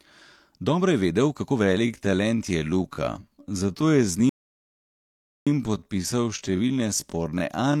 Dobro je vedel, kako velik talent je Luka, zato je z njim podpisal številne sporne anekse, ki